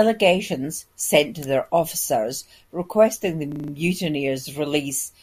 Delegations sent to their officers requesting the mutineers' release